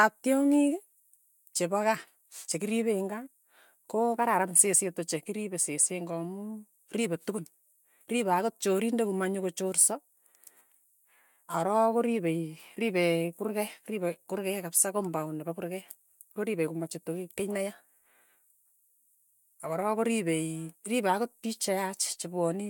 tyongik chepo kaa, chekiripe eng' kaa ko kararan sesset ochei, kiripe seseet ng'amuu ripe tukun, ripe akot chorinde komanyo kochorsa, korook koripei ripe kurkee, ripe kurekee kapsa, kompaund nepo kurket, koripe komachutu kei, kiy neya, akorok koripe ripe akot pich cheyach chepwoni